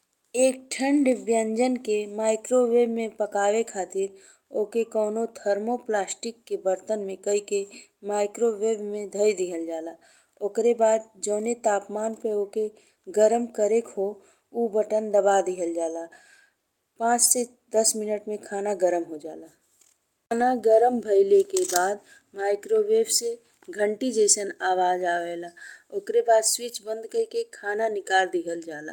एक ठंडे व्यंजन के माइक्रोवेव में पकावे खातिर ओके कउनो थर्मोप्लास्टिक के बरतन में कइ के माइक्रोवेव में धई दिहल जाला। ओकरे बाद जाने तापमान पे ओके गरम करेक हो उ बटन दबा दिहल जाला पांच से दस मिनट में खाना गरम हो जाला। खाना गरम भइले के बाद माइक्रोवेव से घंटी जइसन आवाज आवेला ओकरे बाद स्विच बंद कइ के खाना निकाल दिहल जाला।